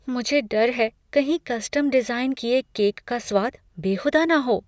मुझे डर हैं कहीं कस्टम डिज़ाइन किए केक का स्वाद बेहूदा न हो।